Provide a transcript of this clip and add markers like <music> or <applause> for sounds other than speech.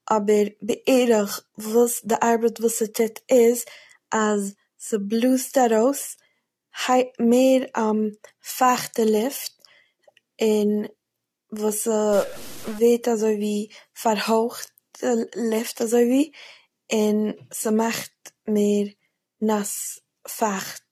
אבער בערך וואס די ארבעט וואס ס'טוט איז אז ס'בלאזט ארויס היי- מער <hesitation> פייכטע לופט און וואס ס'ווערט אזוי ווי פארהויכטע לופט אזוי ווי, און ס'מאכט מער נאס פייכט